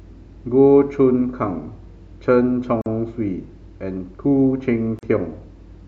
Goh Choon Kang Chen Chong Swee and Khoo Cheng Tiong